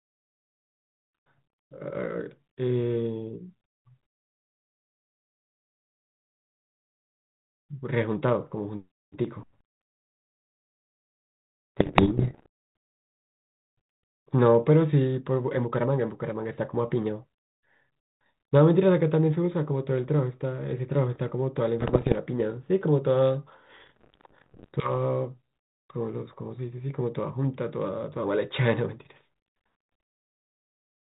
ah, eh, rejuntado, como juntico, de piña. No, pero sí, por, Bu- en Bucaramanga, en Bucaramanga está como apiñado. No, mentiras, acá también se usa como todo el trabajo, está, ese trabajo está como toda la información apiñada, sí, como toda, toda, como los, ¿cómo se dice? Sí, como toda junta, toda, toda mal hecha, no mentiras.